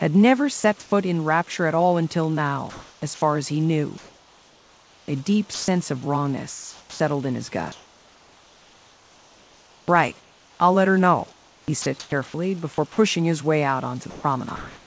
had never set foot in rapture at all until now, as far as he knew. A deep sense of wrongness settled in his gut. Right, I'll let her know, he said carefully before pushing his way out onto the promenade.